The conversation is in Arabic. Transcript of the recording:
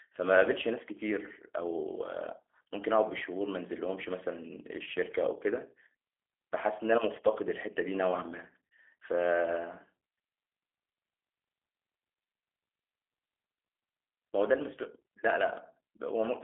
فما قابلش ناس كتير او آه، ممكن اقعد بالشهور ما انزل لهمش مثلا الشركة او كده بحس ان انا مفتقد الحته دي نوعا ما ف ما هو ده المسلوق لا لا هو م-